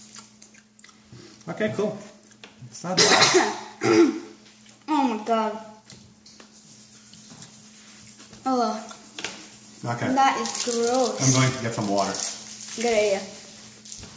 Okay, cool. It's not bad. oh my god. Oh. Okay. That is gross. I'm going to get some water. Good idea.